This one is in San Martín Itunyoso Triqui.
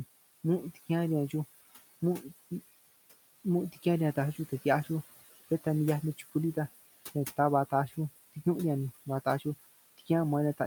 muún' tikian riñan xuj, muun' muun' tikian riñan taaj xuj taj ki'hiaj xuj bé ta min 'hiaj nej chuku lí ta ta ba taaj xuj tikún' riñan, ni ba taaj xuj tikián maan riñan